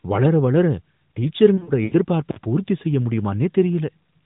வளர வளர, டீச்சருங்களோட எதிர்பார்ப்ப பூர்த்தி செய்ய முடியுமானே தெரியல!